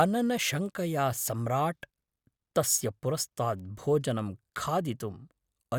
हननशङ्कया सम्राट्, तस्य पुरस्तात् भोजनं खादितुम्